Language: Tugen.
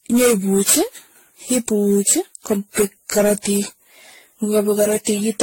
inyoipuuch, ipuuch kopek korotik, kokapek korotik